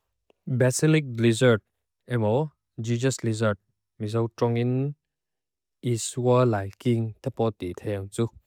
Basilic lizard, emo, jesus lizard, miso trung in iswa laikin tapodit heang juk.